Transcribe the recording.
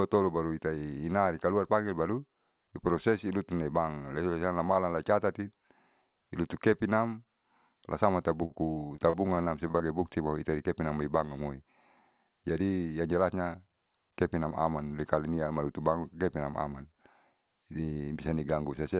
tolo baru ita i nari kaluar panggel baru proses lutunoi bank leusalemalan lecatati lutu kepinam lasamatsu buku tabunganam sebagai bukti bahwa itali kepine amoi bank amoi. Jadi yang jelasnya kepinan aman likalunia amloto bank kepinan aman nibisa ni ganggu sea sea